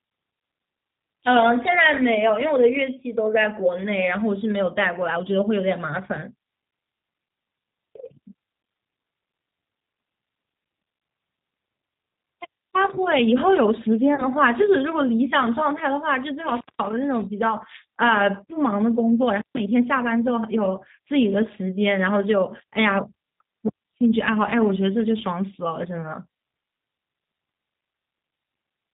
嗯，现在没有，因为我的乐器都在国内，然后我是没有带过来，我觉得会有点麻烦。他会以后有时间话，就是如果理想状态的话，就最个那种比较呃不忙的工作，然每天下班之后有自己的时间，然后就哎呀兴趣爱好，哎，我觉得这就爽死了，真的。